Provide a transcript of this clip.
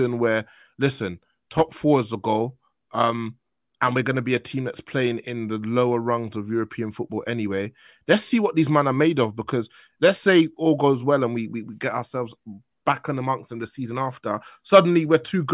where listen, top four is the goal, um, and we're going to be a team that's playing in the lower rungs of European football anyway. Let's see what these men are made of because let's say all goes well and we, we, we get ourselves back and amongst them the season after. Suddenly, we're too good